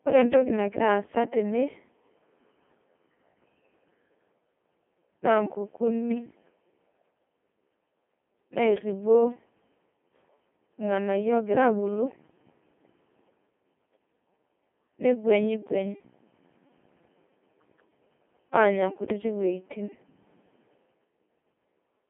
Ore entoki nagira aasa tene na nkukunik nairibo irnganayio ogira abulu neguenyingweny anya nkutitik wuejitin